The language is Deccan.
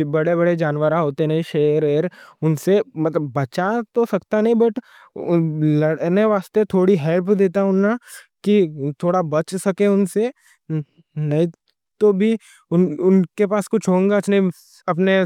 بڑے بڑے جانور ہوتے ہیں، شیر ایر اُن سے بچا تو سکتا نہیں، بٹ لڑنے واسطے تھوڑی ہیلپ دیتا، انہا کہ تھوڑا بچ سکے ان سے۔ تو بھی اُن کے پاس کچھ ہوگا اپنے